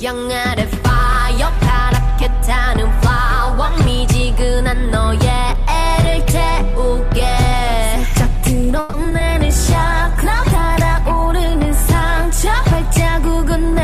태양 아래 fire 파랗게 타는 flower 미지근한 너의 애를 태우게 살짝 드러내는 샤크라 달아오르는 상처 발자국은 내